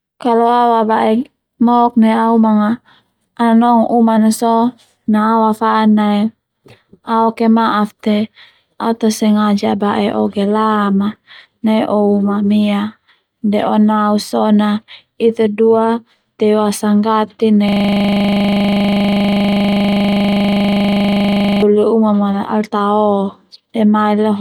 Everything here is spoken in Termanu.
Kalo au abae mok nai au umang a au nanong uman a so na au afadan ae au oke maaf te au ta sengaja abae o gelam ma nai o umam ia de o nau sone ita dua teu asa gatin nai hatoli umam al tao o de mai leo